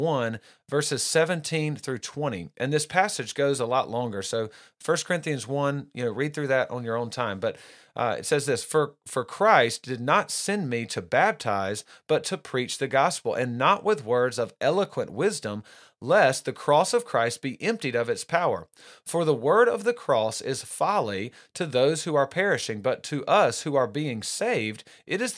1, verses 17 through 20. And this passage goes a lot longer. So 1 Corinthians 1, you know, read through that on your own time. But uh, it says this for, for Christ did not send me to baptize, but to preach the gospel, and not with words of eloquent wisdom lest the cross of Christ be emptied of its power. For the word of the cross is folly to those who are perishing, but to us who are being saved, it is